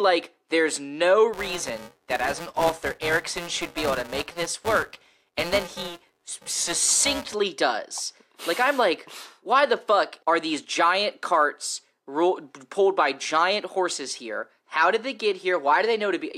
like there's no reason that as an author Erikson should be able to make this work, and then he succinctly does. Like I'm like, why the fuck are these giant carts ro- pulled by giant horses here? How did they get here? Why do they know to be?